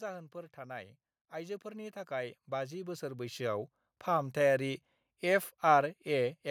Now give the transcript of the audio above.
जाहोनफोर थानाय आइजोफोरनि थाखाय 50 बोसोर बैसोआव फाहामथायारि एफआरएएक्सनि